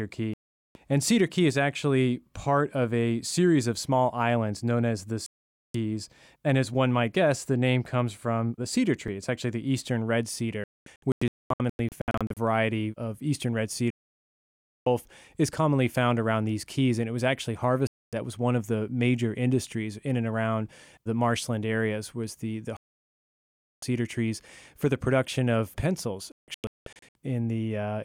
Key. And Cedar Key is actually part of a series of small islands known as the Keys. And as one might guess, the name comes from the cedar tree. It's actually the eastern red cedar, which is commonly found, the variety of eastern red cedar Gulf is commonly found around these keys. And it was actually harvested. That was one of the major industries in and around the marshland areas was the, the cedar trees for the production of pencils, actually in the uh,